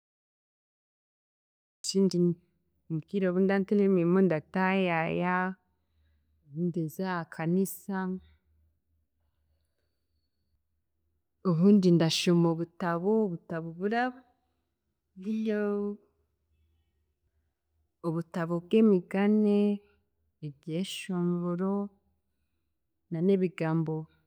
ekindi mu bwire obu nda ntiine emirimo ndataayaaya, obundi nz'aha Kanisa, obundi ndanshome obutabo, obutabo bura buryo obutabo bw'emigane, eryeshongoro na n'ebigambo